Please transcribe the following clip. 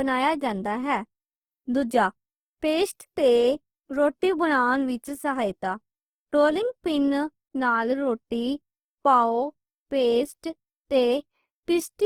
بنایا جاندا ہے۔ دوجا، پیسٹ تے روٹی بناؤن وِچ سہائتا۔ رولنگ پن نال روٹی، پاؤ، پیسٹ، پیسٹری